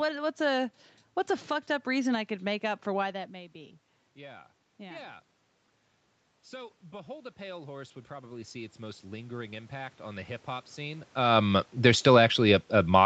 what, what's a what's a fucked up reason I could make up for why that may be? Yeah. yeah, yeah. So, Behold a Pale Horse would probably see its most lingering impact on the hip hop scene. Um, there's still actually a, a,